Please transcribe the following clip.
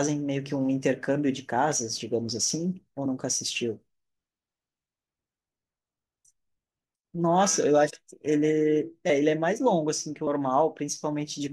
fazem meio que um intercâmbio de casas, digamos assim, ou nunca assistiu? Nossa, eu acho que ele é, ele é mais longo assim que o normal, principalmente de